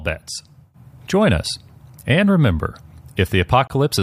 bets. Join us. And remember, if the apocalypse